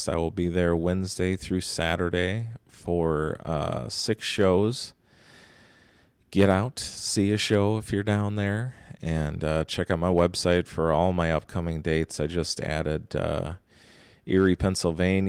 I will be there Wednesday through Saturday for uh, six shows. Get out, see a show if you're down there, and uh, check out my website for all my upcoming dates. I just added uh, Erie, Pennsylvania,